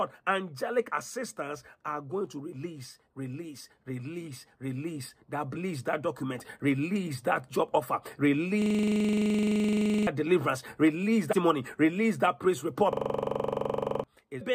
Angelic assistance are going to release release, release, release that release that document, release that job offer, release that deliverance, release testimony, release that praise report. is